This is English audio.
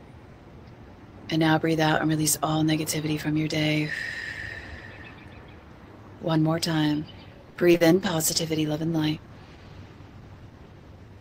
And now breathe out and release all negativity from your day. One more time. Breathe in positivity, love, and light.